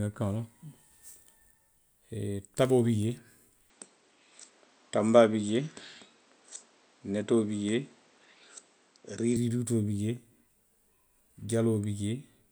kaŋo to,, taboo bi jee. tanbaa bi jee. netoo bi jee. riiriidutoo bi jee, jaloo bi jee.